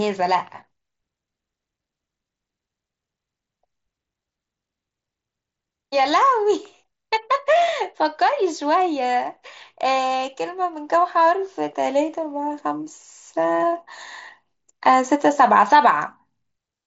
لا يا لهوي فكري شوية آه كلمة من كام حرف تلاتة أربعة خمسة آه ستة سبعة سبعة